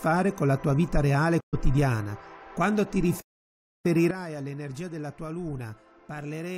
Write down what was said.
fare con la tua vita reale quotidiana. Quando ti riferirai all'energia della tua luna, parleremo